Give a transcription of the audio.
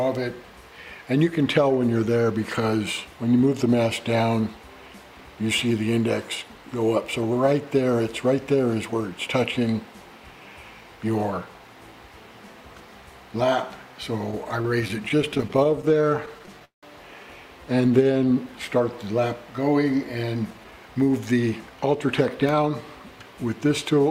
it. And you can tell when you're there because when you move the mass down, you see the index go up. So we're right there, it's right there is where it's touching your lap. So I raise it just above there and then start the lap going and move the Ultratech down with this tool,